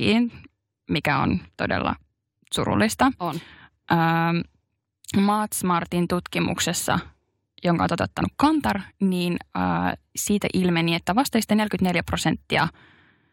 mikä on todella surullista. On. Öö, Mats Martin tutkimuksessa jonka on toteuttanut Kantar, niin äh, siitä ilmeni, että vastaista 44 prosenttia